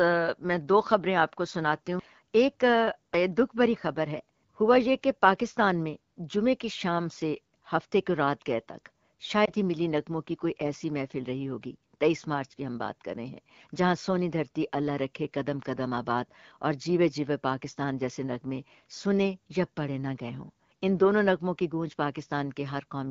میں دو خبریں آپ کو سناتی ہوں ایک دکھ بھری خبر ہے ہوا یہ کہ پاکستان میں جمعے کی شام سے ہفتے کو رات گئے تک شاید ہی ملی نغموں کی کوئی ایسی محفل رہی ہوگی تیئیس مارچ کی ہم بات کر رہے ہیں جہاں سونی دھرتی اللہ رکھے قدم قدم آباد اور جیوے جیوے پاکستان جیسے نغمے سنے یا پڑھے نہ گئے ہوں ان دونوں نغموں کی گونج پاکستان کے ہر قومی